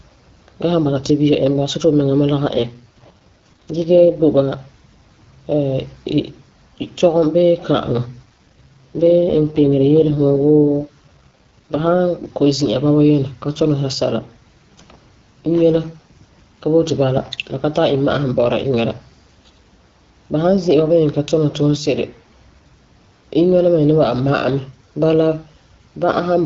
ge san bɔta ti bia iŋɛ bala, see ti fumiŋa me lagum iŋɛ bala. Ge gee bo ba tɔgum bii ka'aŋɔ bee inkpeŋere yelesum wuu ba san kɔ'ɔm zi'a bɔbeyinɛ ka tuna sɛsɛla, inŋa la ka boti bala. La ka tari imma'asum bɔ'ɔra inŋa la. Ba san zi'a me ka tuna tuunse'ere, inŋa la me ni ba'am ma'ɛ mɛ. Bala bã'a san